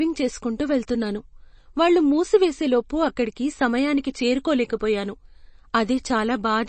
చేసుకుంటూ వెళ్తున్నాను, వాళ్ళు మూసివేసే లోపు అక్కడికి సమయానికి చేరుకోలేకపోయాను. అదే చాలా